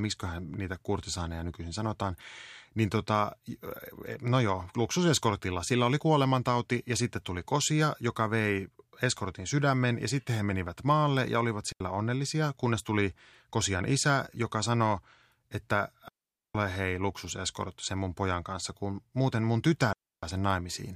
miksiköhän niitä kurtisaaneja nykyisin sanotaan, niin tota, no joo, luksuseskortilla. Sillä oli kuolemantauti ja sitten tuli kosia, joka vei eskortin sydämen ja sitten he menivät maalle ja olivat siellä onnellisia, kunnes tuli kosian isä, joka sanoi, että ole hei luksuseskort sen mun pojan kanssa, kun muuten mun tytär pääse naimisiin.